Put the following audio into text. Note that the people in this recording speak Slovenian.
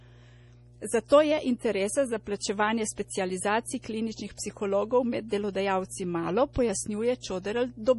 Zato je interesa za plačevanje specializacij kliničnih psihologov med delodajalci malo, pojasnjuje Čoderl